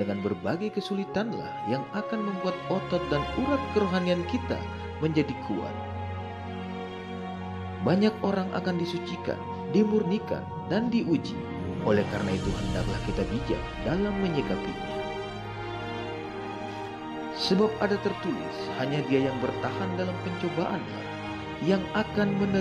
dengan berbagai kesulitanlah yang akan membuat otot dan urat kerohanian kita menjadi kuat banyak orang akan disucikan, dimurnikan, dan diuji. Oleh karena itu, hendaklah kita bijak dalam menyikapinya. Sebab ada tertulis, hanya dia yang bertahan dalam pencobaanlah yang akan